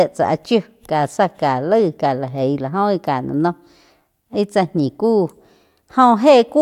tsá áh chiu gá zá ka laig ka lá geih la óh gi ká lá noh íh chá ñiih kúh joh éh